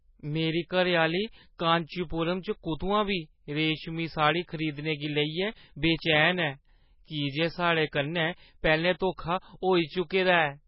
मेरी घरैआह्‌ली कांचीपुरम च कुतुआं बी रेशमी साड़ी खरीदने गी लेइयै बेचैन ऐ की जे साढ़े कन्नै पैह्‌लें धोखा होई चुके दा ऐ।